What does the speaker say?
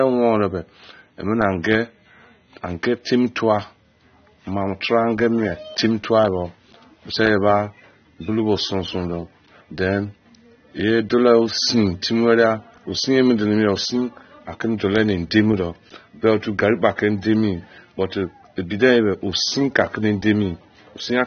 won yo be enene ange, ange tami tuwa ma triange mien tuwa bo mise yo ba bolou suo suu de, then iye doloai osin timi were osin me do osin dolo ne timi do sowa otu garri kpo nidi mien but ebi den ni, osin ka ne undi mien,